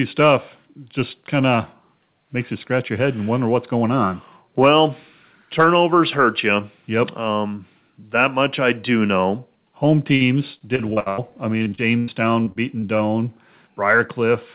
stuff. Just kind of makes you scratch your head and wonder what's going on. Well, turnovers hurt you. Yep. Um, that much I do know. Home teams did well. I mean, Jamestown beaten Doane, Briar Cliff